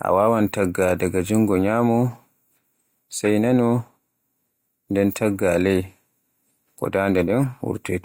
A waawai tagga daga jungi nyamo sey, naano, nden tagga ley ko dande nden wurtoy